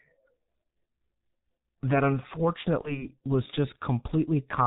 that unfortunately was just completely